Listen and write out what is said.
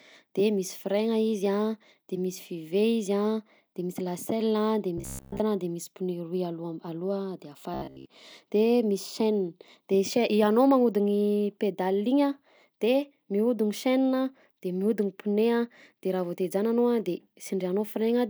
de misy frein-gna izy a de misy vive izy a de misy laselle a, de misy cadre de misy pneu roy aloha aloha de afara raiky de misy chaine, de chaine i anao magnodigny pedale iny a de miodigny chaine de miodigny pneus de raha vao te hijanona enao a tsindriagnao frein-gna